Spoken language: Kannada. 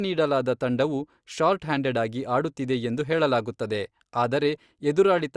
ನೀಡಲಾದ ತಂಡವು ಶಾರ್ಟ್ ಹ್ಯಾಂಡೆಡ್ ಆಗಿ ಆಡುತ್ತಿದೆ ಎಂದು ಹೇಳಲಾಗುತ್ತದೆ. ಆದರೆ ಎದುರಾಳಿ